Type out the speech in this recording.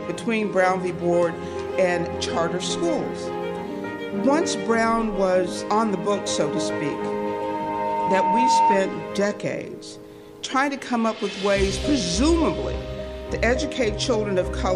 between Brown v. Board and charter schools. Once Brown was on the books, so to speak, that we spent decades trying to come up with ways, presumably, to educate children of color,